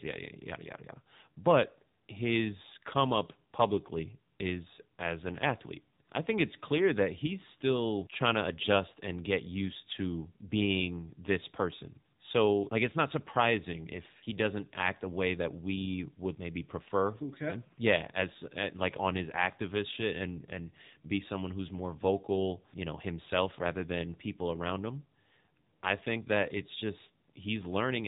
yada yada yada yada. But his come up publicly is as an athlete. I think it's clear that he's still trying to adjust and get used to being this person. So, like, it's not surprising if he doesn't act a way that we would maybe prefer. Okay. Yeah, as eh, like on his activist shit and and be someone who's more vocal, you know, himself rather than people around him. I think that it's just he's learning